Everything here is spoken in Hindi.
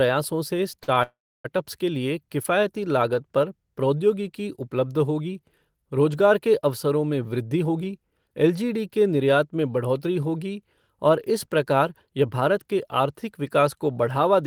प्रयासों से स्टार्टअप्स के लिए किफायती लागत पर प्रौद्योगिकी उपलब्ध होगी, रोजगार के अवसरों में वृद्धि होगी, एलजीडी के निर्यात में बढ़ोतरी होगी और इस प्रकार यह भारत के आर्थिक विकास को बढ़ावा